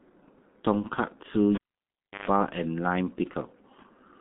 Tonkatsu Soba and Lime Pickle